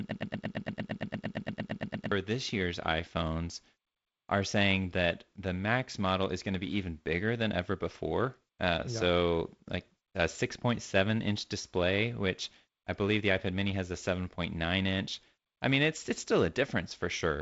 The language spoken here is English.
for this year's iPhones are saying that the Max model is going to be even bigger than ever before. Uh, yeah. So, like a 6.7 inch display, which I believe the iPad Mini has a 7.9 inch. I mean, it's it's still a difference for sure